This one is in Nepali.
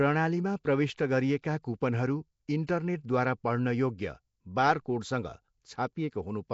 प्रणालीमा प्रविष्ट गरिएका कुपनहरू इन्टरनेटद्वारा पढ्न योग्य बारकोडसँग छापिएको हुनुपर्छ।